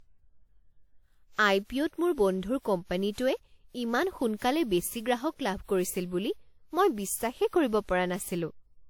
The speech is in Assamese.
আই পি অ'ত মোৰ বন্ধুৰ কোম্পানীটোৱে ইমান সোনকালে বেছি গ্ৰাহক লাভ কৰিছিল বুলি মই বিশ্বাসেই কৰিব পৰা নাছিলো।